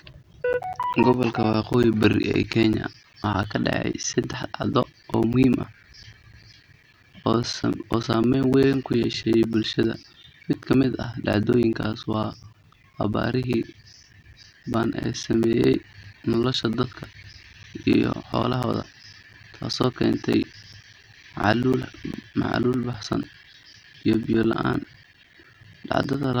Gobolka Waqooyi Bari ee Kenya waxaa ka dhacay saddex dhacdo oo muhiim ah oo saamayn wayn ku yeeshay bulshada. Mid ka mid ah dhacdooyinkaas waa abaarihii ba’an ee saameeyay nolosha dadka iyo xoolahooda, taasoo keentay macaluul baahsan iyo biyo la’aan. Dhacdada